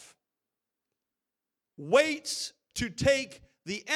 waits to take the